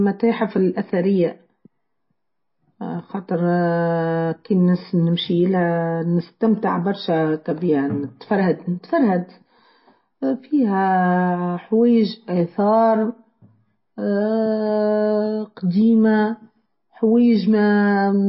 المتاحف الأثرية خاطر كي الناس نمشيلها نستمتع برشا كبير فيها نتفرهد نتفرهد فيهااااا حويج إيثاراااااا قديمة حويجنا